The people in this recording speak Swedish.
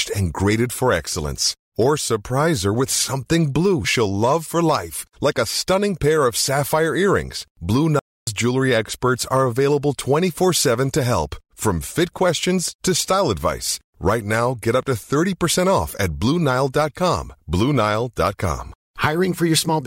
and graded for excellence. Or surprise her with something blue she'll love for life, like a stunning pair of sapphire earrings. Blue Nile's jewelry experts are available 24 7 to help, from fit questions to style advice. Right now, get up to 30% off at BlueNile.com. BlueNile.com. Hiring for your small